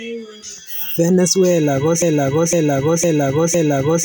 Venezuela kosir,